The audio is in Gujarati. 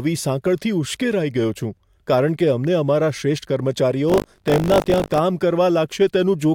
નવી સાંકળથી ઉશ્કેરાઈ ગયો છું, કારણ કે અમને અમારા શ્રેષ્ઠ કર્મચારીઓ તેમના ત્યાં કામ કરવા લાગશે, તેનું